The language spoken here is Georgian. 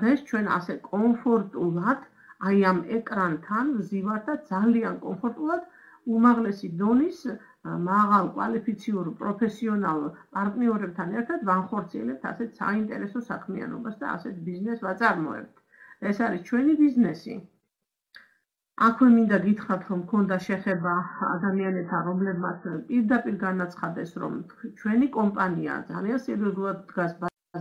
დღეს ჩვენ ასე კომფორტულად აი ამ ეკრანთან ვზივართ და ძალიან კომფორტულად უმაღლესი დონის მაღალ კვალიფიციურ პროფესიონალ პარტნიორებთან ერთად ვანხორციელებთ ასეთ საინტერესო საქმიანობას და ასეთ ბიზნესს ვაწარმოებთ. ეს არის ჩვენი ბიზნესი. აქვე მინდა გითხრათ, რომ მქონდა შეხება ადამიანებთან, რომლებმაც პირდაპირ განაცხადეს, რომ ჩვენი კომპანია ძალიან სერიოზულად დგას ბაზარზე